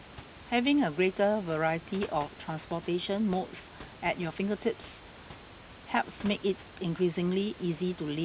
having a greater variety of transportation modes at your fingertips helps make it increasingly easy to live